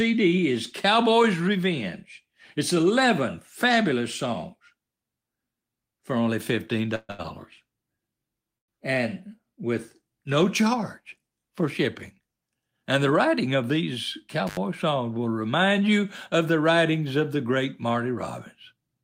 CD is Cowboy's Revenge. It's 11 fabulous songs for only $15 and with no charge for shipping. And the writing of these cowboy songs will remind you of the writings of the great Marty Robbins.